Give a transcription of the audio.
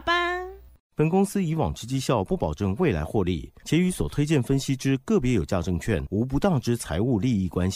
八。本公司以往之绩效不保证未来获利，且与所推荐分析之个别有价证券无不当之财务利益关